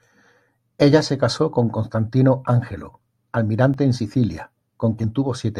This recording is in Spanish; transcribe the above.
Ella se caso con Constantino Ángelo, almirante en Sicilia, con quien tuvo siete